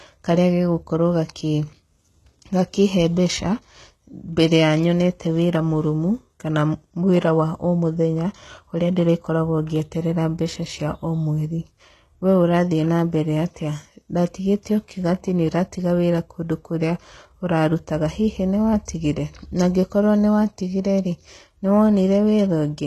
karĩa ge gũkorwo gakĩhe mbeca, mbere ya nyonete wĩra mũrũmu, kana wĩra wa o mũthenya, ũrĩa ndĩrĩkoragwo ngĩeterera mbeca cia o mweri. We ũrathiĩ na mbere atĩa? Ndatigĩte ũkiuga atĩ nĩ ũratiga wĩra kũndũ kũrĩa ũrarutaga. Hihi nĩ watigire? Na angĩkorwo nĩ watigire rĩ, nĩ wonire wĩra ũngĩ?